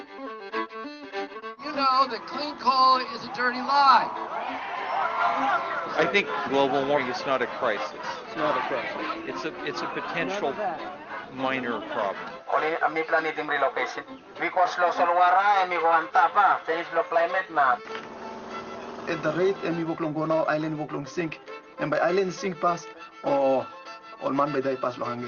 know that clean coal is a dirty lie. I think global warming is not a crisis. It's not a crisis. It's a, it's a potential minor problem. Only a mid-planet relocation. Because lo solwara, amigo tapa change lo climate na at the rate emi buklong island woklong sink and by island sink pass oh Money,